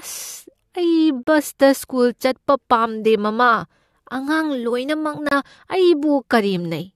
ꯑꯁ! ꯑꯩ ꯕꯁꯇ ꯁ꯭ꯀꯨꯜ ꯆꯠꯄ ꯄꯥꯝꯗꯦ, ꯃꯃꯥ꯫ ꯑꯉꯥꯡ ꯂꯣꯏꯅꯃꯛꯅ ꯑꯩꯕꯨ ꯀꯔꯦꯝꯅꯩ꯫